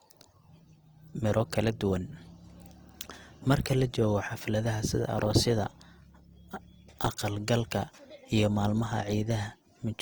miro kala duwan. Marka la joogo xafladaha sida aroosyada, aqal galka, iyo maalmaha ciidaha,